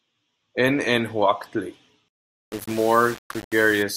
"N. n. hoactli" is more gregarious